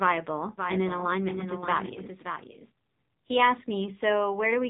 viable and in alignment with his values. He asked me, So, where do we